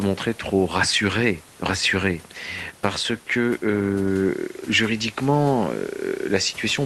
montrer trop rassuré, rassuré, parce que juridiquement, la situation